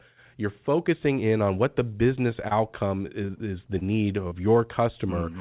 you're focusing in on what the business outcome is, is the need of your customer, mm-hmm.